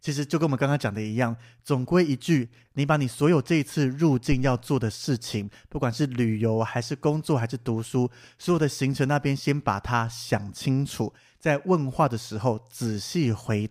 其实就跟我们刚刚讲的一样，总归一句，你把你所有这一次入境要做的事情，不管是旅游还是工作还是读书，所有的行程那边先把它想清楚，在问话的时候仔细回